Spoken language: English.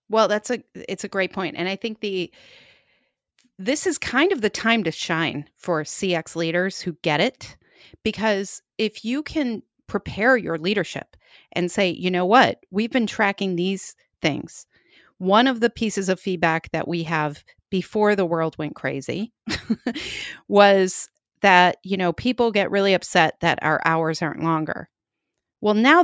well, that's a it's a great And I think the this is kind of the time to shine for CX leaders who get it because if you can prepare your leadership and say, you know what, we've been tracking these things. One of the pieces of feedback that we have before the world went crazy was that, you know, people get really upset that our hours aren't longer well now